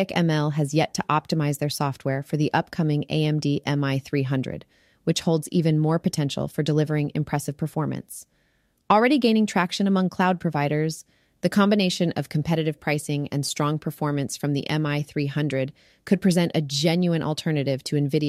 ML has yet to optimize their software for the upcoming AMD MI300, which holds even more potential for delivering impressive performance. Already gaining traction among cloud providers, the combination of competitive pricing and strong performance from the MI300 could present a genuine alternative to NVIDIA's